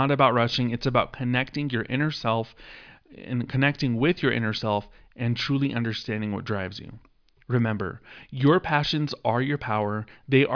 about rushing, it's about connecting your inner self and connecting with your inner self and truly understanding what drives you. Remember, your passions are your power. They are